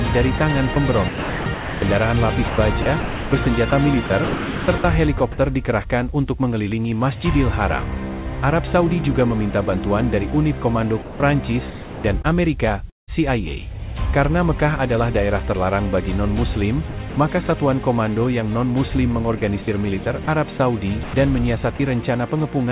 dari tangan pemberontak. Kendaraan lapis baja, bersenjata militer, serta helikopter dikerahkan untuk mengelilingi Masjidil Haram. Arab Saudi juga meminta bantuan dari unit komando Prancis dan Amerika, CIA. Karena Mekah adalah daerah terlarang bagi non-muslim, maka satuan komando yang non-muslim mengorganisir militer Arab Saudi dan menyiasati rencana pengepungan